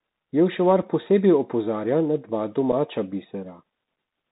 Jevšovar posebej opozarja na dva domača bisera.